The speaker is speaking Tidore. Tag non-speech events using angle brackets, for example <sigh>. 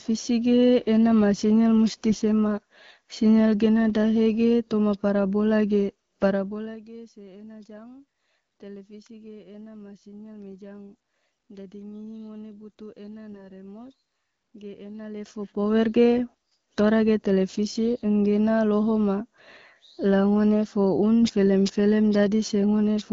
televisi ge ena ma sinyal musti sema, sinyal gena dahe ge toma parabola ge, parabola ge se ena jang televise ge ena ma sinyal me jang. Dadi ngihi ngone butu ena na remot ge ena lefo power ge tora ge televise engge ena loho ma, <noise> la ngone fo un felem-felem dadi se ngone fo